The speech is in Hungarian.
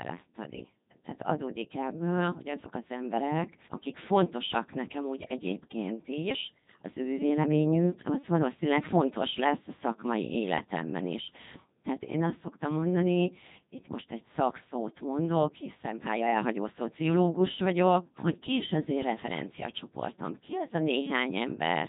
leválasztani. Tehát adódik ebből, hogy azok az emberek, akik fontosak nekem úgy egyébként is, az ő véleményük, az valószínűleg fontos lesz a szakmai életemben is. Tehát én azt szoktam mondani, itt most egy szakszót mondok, hiszen pálya elhagyó szociológus vagyok, hogy ki is az én referenciacsoportom, ki az a néhány ember,